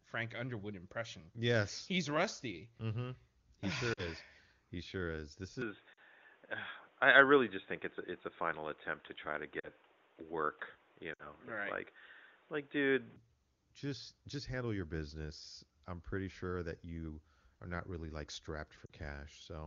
Frank Underwood impression. Yes, he's rusty. Mm-hmm. He sure is. He sure is. This is. I, I, really just think it's a, it's a final attempt to try to get work. You it's right. like, like, dude, just just handle your business. I'm pretty sure that you are not really like strapped for cash, so